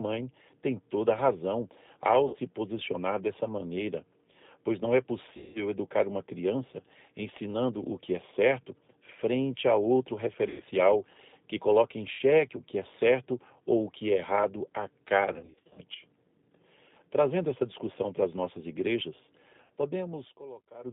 mãe tem toda a razão ao se posicionar dessa maneira pois não é possível educar uma criança ensinando o que é certo frente a outro referencial que coloque em xeque o que é certo ou o que é errado a cada instante. Trazendo essa discussão para as nossas igrejas, podemos colocar o